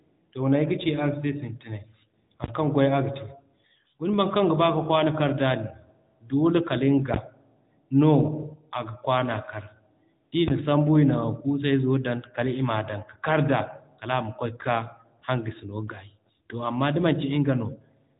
To nan ay ga ci araŋ se sintinay haŋ kaŋ goy aga te. Guna boro kaŋ ga baa ka kwaana kar d'a din, doole kala nga no aga kwaana kar. D'i na sambu ina kuusay zo dan, kala ima dan ka kar da, kala ma kwaay ka hangasino gaayi. To amma da manci nga no,